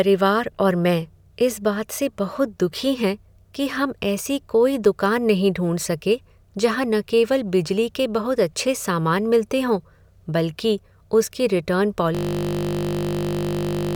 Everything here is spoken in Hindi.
परिवार और मैं इस बात से बहुत दुखी हैं कि हम ऐसा कोई दुकान नहीं ढूंढ सके जहाँ न केवल बिजली के बहुत अच्छे सामान मिलते हों बल्कि उसकी रिटर्न पॉलिसी